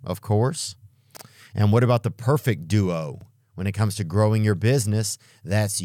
of course. And what about the perfect duo? When it comes to growing your business, that's